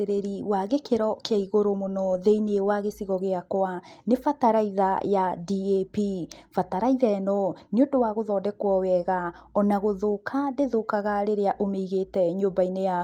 wa gĩkĩro kia igũrũ mũno thĩinĩ wa gĩcigo gĩakwa nĩ bataraitha ya DAP. Bataraitha ĩno nĩũndũ wa gũthondekwo wega, ona gũthũka ndĩthũkaga rĩrĩa ũmĩigĩte nyũmbainĩ